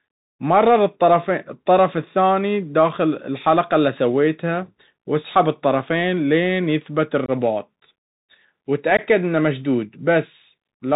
مرر الطرف الثاني داخل الحلقة اللي سويتها، وسحب الطرفين لين يتثبت الرباط. وتأكد إنه مشدود، بس لا